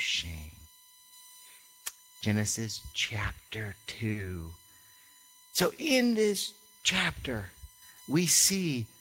shame. Genesis chapter 2. So, in this chapter, we see